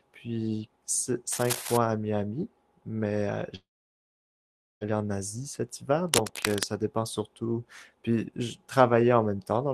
puis ci- cinq mois à Miami. Mais euh, aller en Asie cet hiver, donc euh, ça dépend surtout. Puis je travaillais en même temps, dans